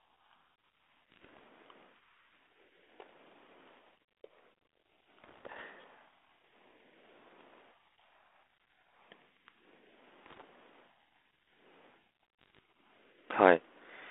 はい